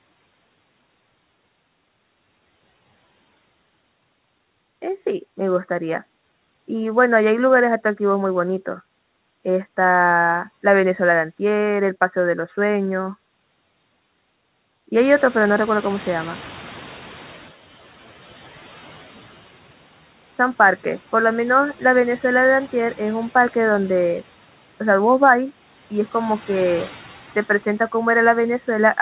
Eh, sí, me gustaría. Y bueno, ahí hay lugares atractivos muy bonitos. Está la Venezuela de Antier, el Paseo de los Sueños. Y hay otro, pero no recuerdo cómo se llama. Son parques. Por lo menos la Venezuela de Antier es un parque donde, o sea, vos vas y es como que te presenta cómo era la Venezuela